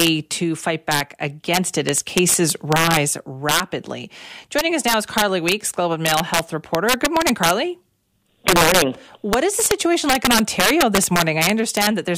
to fight back against it as cases rise rapidly. Joining us now is Carly Weeks, Globe and Mail health reporter. Good morning, Carly. Good morning. What is the situation like in Ontario this morning? I understand that there's